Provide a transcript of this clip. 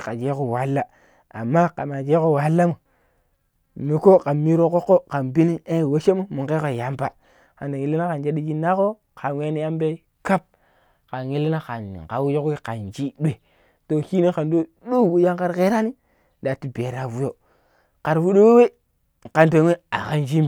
ka shego wahalla amma kama shego wahalanmo makon kan miru kokkoi kan pini sha ee washan mongego yamba kandan illina kan shadi shinaƙƙo kan weno wambai kap kan illina kan kawujo kui kan shi duai to shine kan di wa duai wa shan gar kerani dattu biyara fuyo kar fudu wa wai kan dan wa akan shimbim